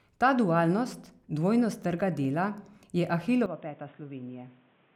Ta dualnost, dvojnost trga dela je ahilova peta Slovenije.